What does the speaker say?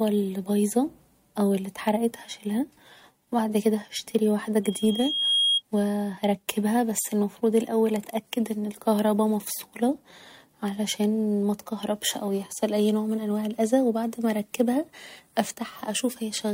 اللي بايظة او اللي اتحرقت هشيلها و بعد كده هشتري واحدة جديدة و هركبها بس المفروض الأول اتأكد ان الكهربا مفصولة علشان متكهربش او يحصل اي نوع من أنواع الاذى و بعد ما اركبها افتحها أشوف هي